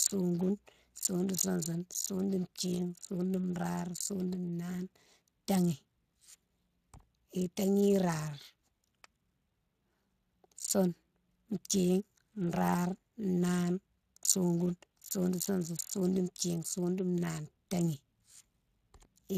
sogoune, sogoune di sousoune, sogoune di thine, sogoune di rare, sogoune di nane, taghi. Itaghi rare, soune, thine, rare, nane, sogoune, sogoune di sousoune, sogoune di thine, sogoune di nane, taghi.